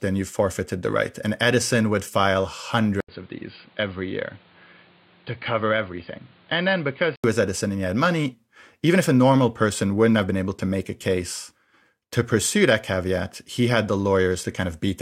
then you've forfeited the right. And Edison would file hundreds of these every year to cover everything. And then because he was Edison and he had money, even if a normal person wouldn't have been able to make a case to pursue that caveat, he had the lawyers to kind of beat